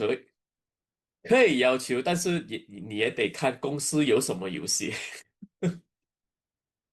可可以要求，但是也你你也得看公司有什么游戏。